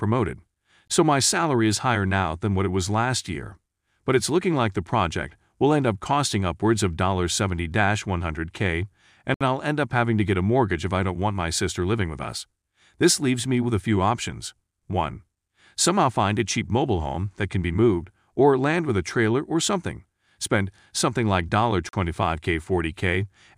promoted. So my salary is higher now than what it was last year. But it's looking like the project will end up costing upwards of $70-100k, and I'll end up having to get a mortgage if I don't want my sister living with us. This leaves me with a few options. 1. Somehow find a cheap mobile home that can be moved, or land with a trailer or something spend something like $25K, 40K,